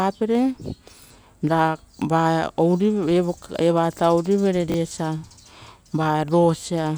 gorupape ra va ourivere resa kaperesa va rosa